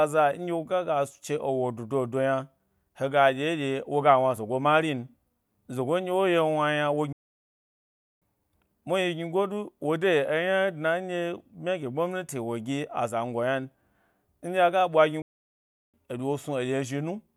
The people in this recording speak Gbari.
Zaza nɗye woga g ache ewo dododo yna hega ɗye ɗye woga wna zogo marin, zogo nɗye e ye wnam yna wo muhni gni go du wo de eyna dna nɗye bmya gye gomnati wo gi azango ynan nɗye aga ɓwa eɗye wo snu eɗye ezhi nu,